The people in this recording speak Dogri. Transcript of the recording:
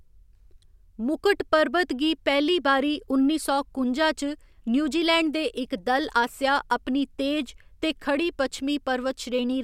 मुकट पर्बत गी पैह्‌ली बारी उन्नी सौ कुंजा च न्यूजीलैन्ड दे इक दल आसेआ अपनी तेज ते खड़ी पच्छमी पर्वतश्रेणी